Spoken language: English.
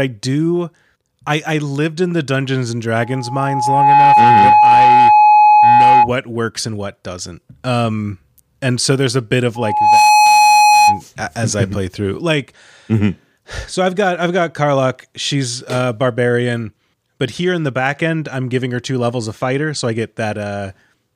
I do I I lived in the Dungeons and Dragons mines long enough mm-hmm. that I know what works and what doesn't. Um and so there's a bit of like that going in in as I play through. Like mm-hmm. so I've got I've got Karlach, she's a uh, barbarian. But here in the back end, I'm giving her two levels of fighter, so I get that uh